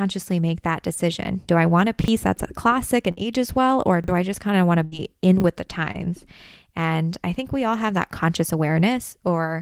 consciously make that decision. Do I want a piece that's a classic and ages well, or do I just kind of want to be in with the times? And I think we all have that conscious awareness, or